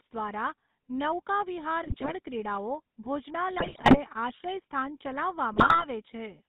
દ્વારા નૌકાવિહાર, જળક્રીડાઓ, ભોજનાલય અને આશ્રયસ્થાન ચલાવવામાં આવે છે.